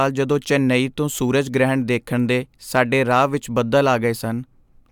ਜਦੋਂ ਚੇਨਈ ਤੋਂ ਸੂਰਜ ਗ੍ਰਹਿਣ ਦੇਖਣ ਦੇ ਸਾਡੇ ਰਾਹ ਵਿੱਚ ਬੱਦਲ ਆ ਗਏ ਸਨ,